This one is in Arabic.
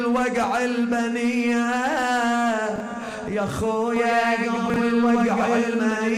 وقع البنية يا خويا قبل وقع المنية